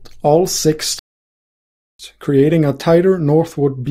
all six creating a tighter northward